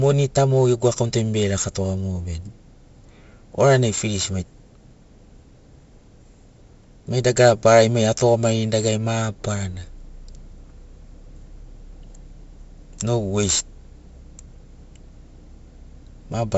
moni ta mo gegu akaont ai mo berakatoga benamo oranai filisi mai mai dagara barari mai atugamagini dagarari mabarana no weist mabarana